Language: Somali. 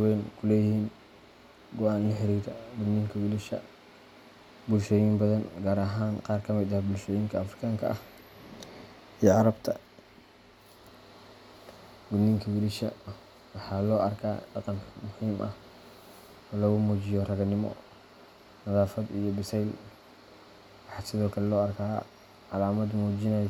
weyn ku leeyihiin go’aanka la xiriira gudniinka wiilasha. Bulshooyin badan, gaar ahaan qaar ka mid ah bulshooyinka Afrikaanka ah iyo Carabta, gudniinka wiilasha waxaa loo arkaa dhaqan muhiim ah oo lagu muujiyo ragganimo, nadaafad iyo biseyl. Waxaa sidoo kale loo arkaa calaamad muujinaysa